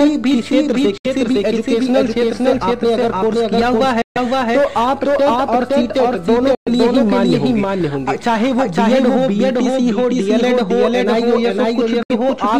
किसी भी क्षेत्र से किसी भी एजुकेशनल क्षेत्र से आपने अगर कोर्स किया हुआ तो आप टेट और सी टेट दोनों लिए ही मान्य होंगे चाहे वो बी एड हो बी टी सी हो डी एल एड हो एन आई एस हो कुछ हो आप